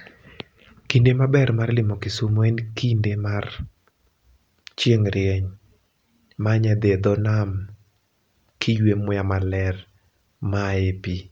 kinde maber mar limo Kisumu en kinde ma chieng' rieny, ma inya dhie dho nam kiywe muya maler maa epii